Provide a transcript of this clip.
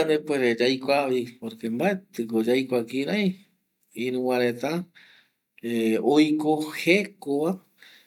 yande puere yaikua vi porque mbaeti ko yaikua kirei ko iru va reta ˂Hesitation˃ oiko jekova,